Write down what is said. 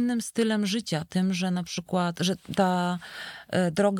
stylem życia, tym, że na przykład, że ta y, droga